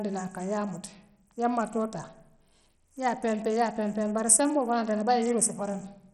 landila akaŋ yaa muta ye martoo taa yaa pempeŋ yaa pempeŋ bare semboo fanaŋ kela baa yiiroo si faranaŋ